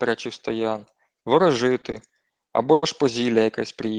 заперечив Стоян. — Ворожити. Або ж по зілля якесь